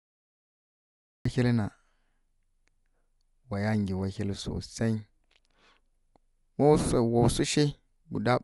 wahilǝ na wa ya nggyi wahilǝ sosai wa swi shi guda